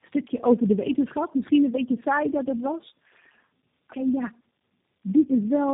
Stukje over de wetenschap. Misschien een beetje saai dat dat was. Alleen ja, dit is wel